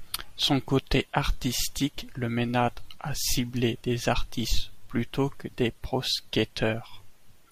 Son côté artistique le mena à cibler des artistes plutôt que des pro-skateurs.